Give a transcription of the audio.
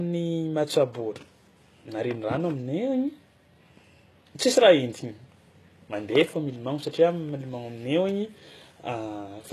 amin'ny matsabôra na renirano aminay agny tsisy raha entigny, mandeha fao milomagno satria milomagno aminay hogny fa